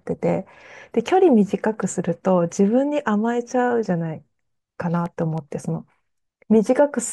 てて、で、距離短くすると自分に甘えちゃうじゃないかなと思って、その短くす